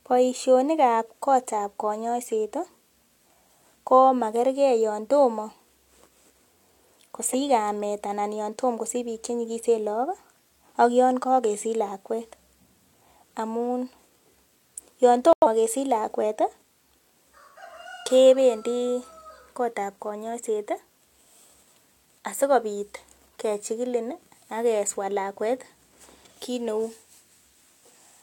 Boisionik ab kotab konyoiset komakergee yon tomo kosich kamet anan yon tom kosich biik chenyigisen look ih ak yon kakesich lakwet amun yon tomo kesich lakwet ih kebendii kotab konyoiset asikobit kechigilin ih ak keswaa lakwet kit neu